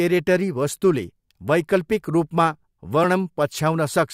वस्तुले वैकल्पिक रूपमा वर्णम पछ्याउन सक्छ।